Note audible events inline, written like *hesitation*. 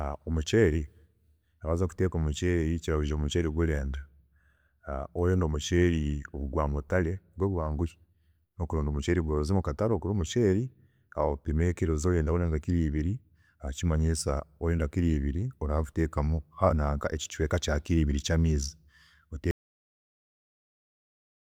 *hesitation* Omuceeri, waaza kuteeka omuceeri kirarugiirira omuceeri ogworenda, *hesitation* waaba orenda omuceeri ogwa mutare ogwe gwe gwanguhi, nokuronda omuceeri gwaawe, oze mukatare ogure omuceeri, opime kiro ezi renda, waaba orenda kiro ibiri kimanyiisa waaba orenda kiro ibiri, oraza kuteekamu ekicweeka kya kiro ibiri zamaizi oteekemu